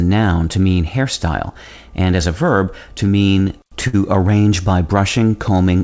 noun to mean hairstyle and as a verb to mean to arrange by brushing, combing,